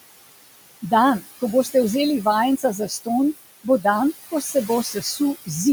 Dan, ko boste vzeli vajenca zastonj, bo dan, ko se bo sesul